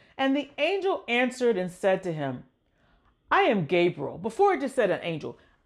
And the angel answered and said to him, I am Gabriel. Before it just said an angel,